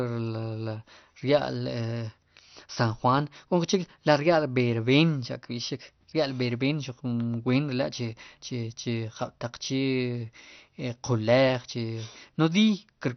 le le rya'l sanjuan k'o jun chik rya'l b'erb'een cha' kb'i'xik b'erb'en xuq ween rela' chi chi jab'taq che qulaaj e nodiiy